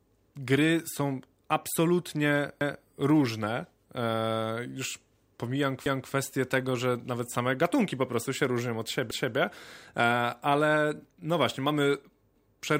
gry są absolutnie różne. E, już pomijam kwestię tego, że nawet same gatunki po prostu się różnią od siebie, e, ale no właśnie, mamy